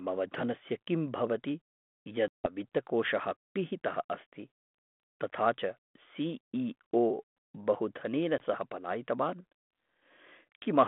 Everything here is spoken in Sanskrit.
मम धनस्य किं भवति यदा वित्तकोषः पिहितः अस्ति, तथा च सि ई ओ बहुधनेन सह पलायितवान्? किमहं